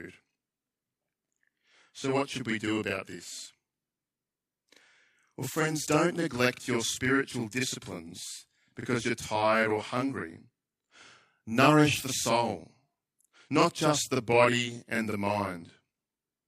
So, what should we do about this? Well, friends, don't neglect your spiritual disciplines because you're tired or hungry. Nourish the soul, not just the body and the mind.